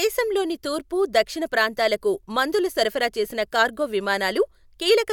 దేశంలోని తూర్పు, దక్షిణ ప్రాంతాలకు మందులు సరఫరా చేసిన కార్గో విమానాలు కీలక